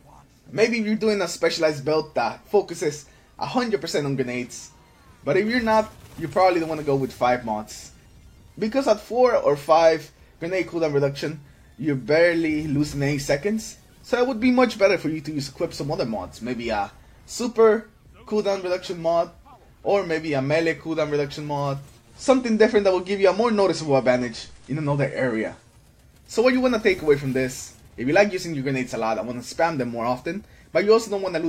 Maybe you're doing a specialized belt that focuses 100% on grenades, but if you're not, you probably don't want to go with 5 mods. Because at 4 or 5 grenade cooldown reduction, you're barely losing any seconds, so it would be much better for you to use equip some other mods, maybe a super cooldown reduction mod, or maybe a melee cooldown reduction mod, something different that will give you a more noticeable advantage in another area. So what you want to take away from this, if you like using your grenades a lot and want to spam them more often, but you also don't want to